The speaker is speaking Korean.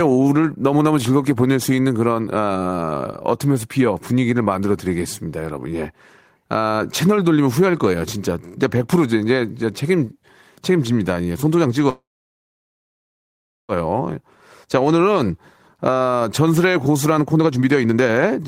오후를 너무너무 즐겁게 보낼 수 있는 그런 아, 어틈에서 피어 분위기를 만들어 드리겠습니다, 여러분. 예. 아, 채널 돌리면 후회할 거예요, 진짜. 이제 100% 이제, 이제 책임 책임집니다. 예. 손도장 찍어요. 자, 오늘은 아, 전설의 고수라는 코너가 준비되어 있는데